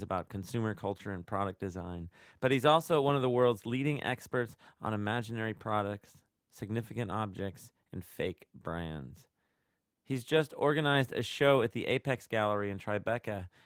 about consumer culture and product design, but he's also one of the world's leading experts on imaginary products, significant objects, and fake brands. He's just organized a show at the Apex Gallery in Tribeca.